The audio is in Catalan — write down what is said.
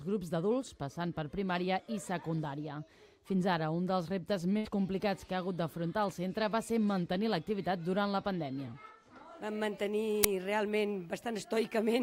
grups d'adults, passant per primària i secundària. Fins ara, un dels reptes més complicats que ha hagut d'afrontar el centre va ser mantenir l'activitat durant la pandèmia vam mantenir realment bastant estoicament